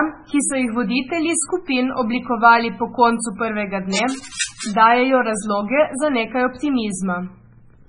ki so jih voditelji skupin oblikovali po koncu prvega dne, dajejo razloge za nekaj optimizma.